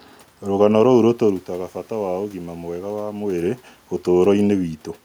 Rũgano rũu rũtũrutaga bata wa ũgima mwega wa mwĩrĩ ũtũũro-inĩ witũ.